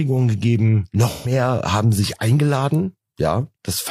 Anregungen gegeben, noch mehr haben sich eingeladen. Ja, das fand